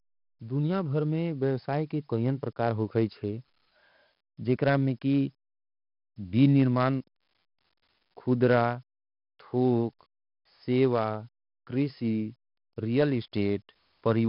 दुनिया भर में व्याख्यान के कईन परकार हो गई छे जेकरा में की बी निर्मान, खुदरा, ठोक, सेवा, क्रिशी, रियल इस्टेट,